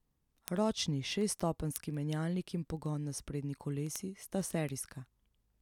Ročni šeststopenjski menjalnik in pogon na sprednji kolesi sta serijska.